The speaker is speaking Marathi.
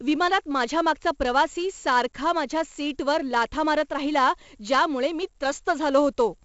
विमानात माझ्यामागचा प्रवासी सारखा माझ्या सीटवर लाथा मारत राहिला ज्यामुळे मी त्रस्त झालो होतो.